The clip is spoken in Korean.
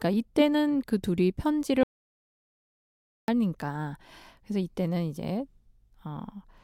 이때는 그 둘이 편지를 살니까. 그래서 이때는 이제 어,